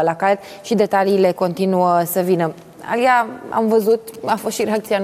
la cald și detaliile continuă să vină. Alia, am văzut, a fost și reacția